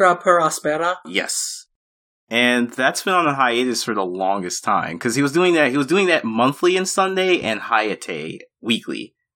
per Aspera? Yes. And that's been on a hiatus for the longest time because he was doing that. He was doing that monthly and Sunday and Hayate weekly.